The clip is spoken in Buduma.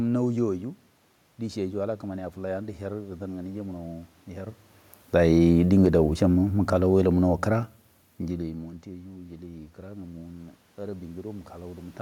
nawui yo yu dice yo alla kimani yen di her ge aju mun nge her dai ye di nge wumunnai wuenge. Wellainu coni kira ngile monti o yu njili kira ngamu abin ngudo ital